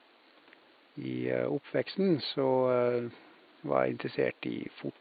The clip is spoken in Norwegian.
I oppveksten så var jeg interessert i